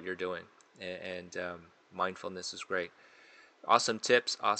you're doing. And, and um, mindfulness is great. Awesome tips. Awesome,